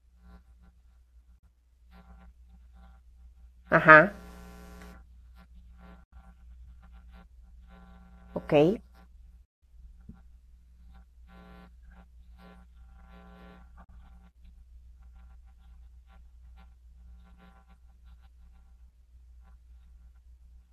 Ajá, ok.